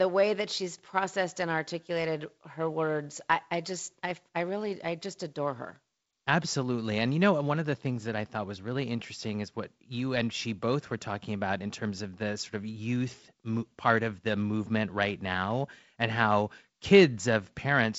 the way that she's processed and articulated her words, I, I just, I, I really, I just adore her. Absolutely. And you know, one of the things that I thought was really interesting is what you and she both were talking about in terms of the sort of youth mo- part of the movement right now and how kids of parents